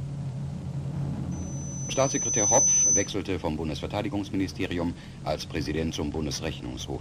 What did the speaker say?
Staatssekretär Hopf wechselte vom Bundesverteidigungsministerium als Präsident zum Bundesrechnungshof